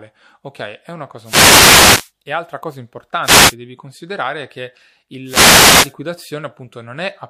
Ok, è una cosa un po' diversa. E altra cosa importante che devi considerare è che il, la liquidazione appunto non è a